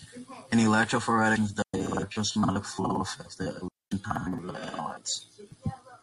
In electrophoretic the electroosmotic flow affects the elution time of the analytes.